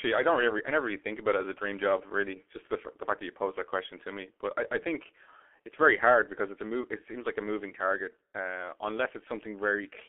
actually, I don't really, I never really think about it as a dream job. Really, just the, f- the fact that you posed that question to me. But I, I think it's very hard because it's a move. It seems like a moving target, uh, unless it's something very